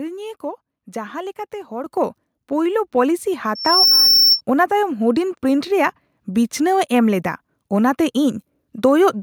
ᱟᱹᱠᱷᱨᱤᱧᱤᱭᱟᱹ ᱠᱚ ᱡᱟᱦᱟᱸ ᱞᱮᱠᱟᱛᱮ ᱦᱚᱲ ᱠᱚ ᱯᱳᱭᱞᱳ ᱯᱚᱞᱤᱥᱤ ᱦᱟᱛᱟᱣ ᱟᱨ ᱚᱱᱟ ᱛᱟᱭᱚᱢ ᱦᱩᱰᱤᱧ ᱯᱨᱤᱱᱴ ᱨᱮᱭᱟᱜ ᱵᱤᱪᱷᱱᱟᱹᱣ ᱮ ᱮᱢ ᱞᱮᱫᱟ, ᱚᱱᱟᱛᱮ ᱤᱧ ᱫᱚᱭᱚᱜ